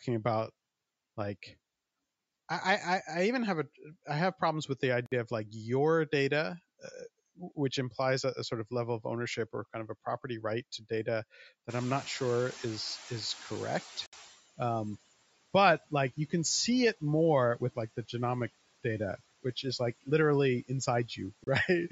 about like I, I, I even have a I have problems with the idea of like your data, uh, which implies a, a, sort of level of ownership or kind of a property right to data that I'm not sure is is correct. Um, but like you can see it more with like the genomic data which is like literally inside you right